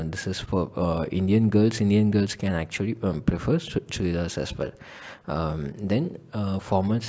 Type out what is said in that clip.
this is for uh, Indian girls. Indian girls can actually um, prefer churidars as well. Um, then uh, formal